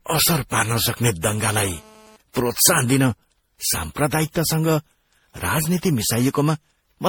असर पार्न सक्ने दङ्गालाई प्रोत्साहन दिन साम्प्रदायिकतासँग राजनीति मिसाइएकोमा